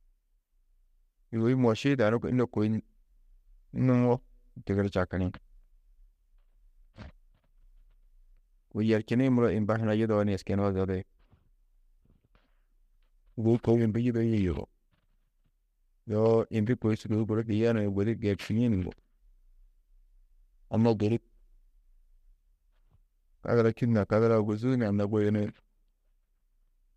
Sûgoi moši yidanú ille kôi numo tigiri čakini, kôi yerčinĩ muro imba hunã yudoo ni eskenu-ã zodi, sûgoi kôi imbi yudoîe yugó, yoo imbi kôi sûgoi hiyenu ni gudi giyirčinîe ni yugó, anna gêrib kadura čû na kadura ôguzuu na anna guyunĩ,